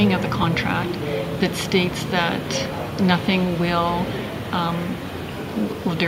of the contract that states that nothing will um, will